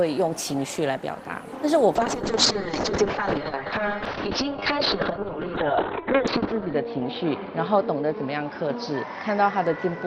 会用情绪来表达，但是我发现就是最近半年来，他已经开始很努力的认识自己的情绪，然后懂得怎么样克制。看到他的进